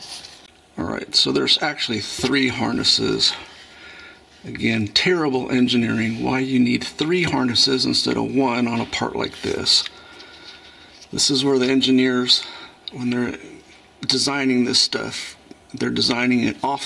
Alright, so there's actually three harnesses. Again, terrible engineering. Why you need three harnesses instead of one on a part like this. This is where the engineers, when they're designing this stuff, they're designing it off